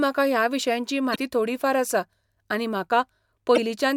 म्हाका ह्या विशयांची म्हायती थोडी फार आसा आनी म्हाका पयलींच्यान